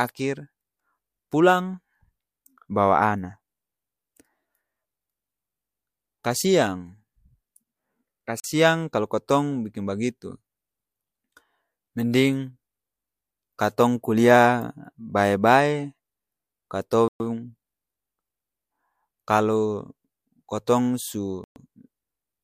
akir pulang bawa ana, kasiang! Kasiang kalu kotong biking bagitu, mending, katong kulia bae-bae, katong, kalo kotong su